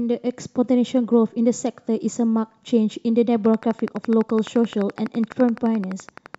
the exponential growth in the sector is a marked change in the demographic of local social entrepreneurs